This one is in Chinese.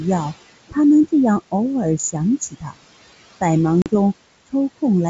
要他能这样偶尔想起他，百忙中抽空来